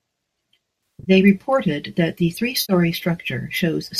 They reported that the three-story structure shows